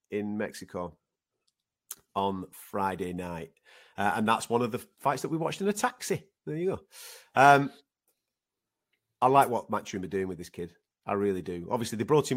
in Mexico on Friday night. Uh, and that's one of the fights that we watched in a taxi. There you go. Um, I like what Matchroom are doing with this kid. I really do. Obviously, they brought him